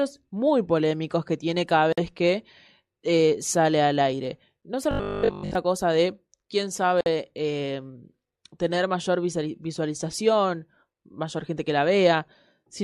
muy polémicos que tiene cada vez que eh, sale al aire. No solamente por esta cosa de, quién sabe, em, tener mayor visualización, mayor gente que la vea, sino